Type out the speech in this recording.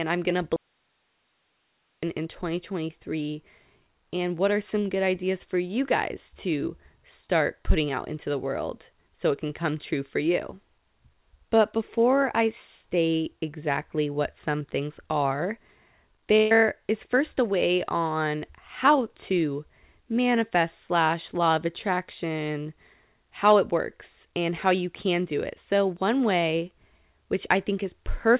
and I'm going to in 2023 and what are some good ideas for you guys to start putting out into the world so it can come true for you. But before I state exactly what some things are, there is first a way on how to manifest slash law of attraction, how it works, and how you can do it. So, one way, which I think is perfect